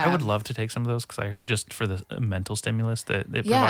I would um, love to take some of those because I just for the uh, mental stimulus that it yeah.